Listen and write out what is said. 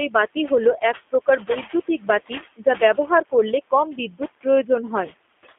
বাতি হল এক প্রকার বৈদ্যুতিক বাতি যা ব্যবহার করলে কম বিদ্যুৎ প্রয়োজন হয়।